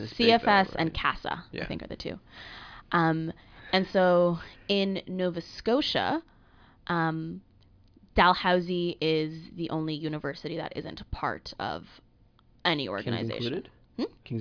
CFS though, right? and CASA, yeah. I think are the two. Um, and so in Nova Scotia, um, Dalhousie is the only university that isn't part of any organization. Kings included? Hmm? Kings